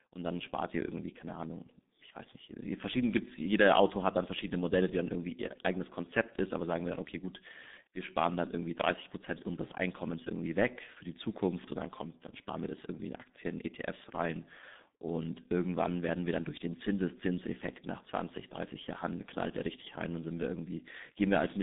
und dann spart ihr irgendwie, keine Ahnung, ich weiß nicht, verschiedene gibt's, jeder Auto hat dann verschiedene Modelle, die dann irgendwie ihr eigenes Konzept ist, aber sagen wir dann, okay, gut, wir sparen dann irgendwie 30 Prozent unseres Einkommens irgendwie weg für die Zukunft und dann kommt, dann sparen wir das irgendwie in Aktien, ETFs rein und irgendwann werden wir dann durch den Zinseszinseffekt nach 20, 30 Jahren knallt der richtig rein, dann sind wir irgendwie, gehen wir als